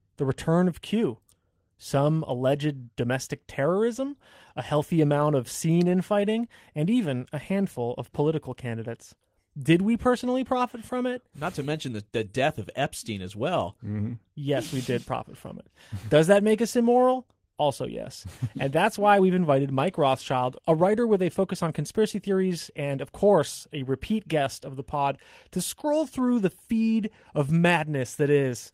the return of Q, some alleged domestic terrorism, a healthy amount of scene infighting, and even a handful of political candidates. Did we personally profit from it? Not to mention the, the death of Epstein as well. Mm-hmm. Yes, we did profit from it. Does that make us immoral? also yes. and that's why we've invited Mike Rothschild, a writer with a focus on conspiracy theories and, of course, a repeat guest of the pod, to scroll through the feed of madness that is